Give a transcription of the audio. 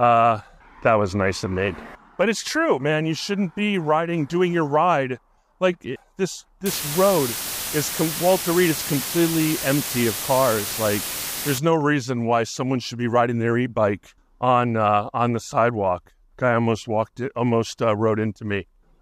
uh, that was nice of me. But it's true, man. You shouldn't be riding, doing your ride like this. This road is com- Walter Reed is completely empty of cars. Like there's no reason why someone should be riding their e-bike on uh, on the sidewalk. Guy almost walked it, almost uh, rode into me.